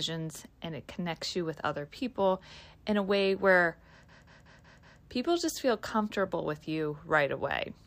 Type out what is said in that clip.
decisions and it connects you with other people in a way where people just feel comfortable with you right away.